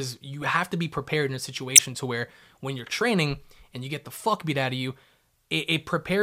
because you have to be prepared in a situation to where when you're training and you get the fuck beat out of you, it, it prepares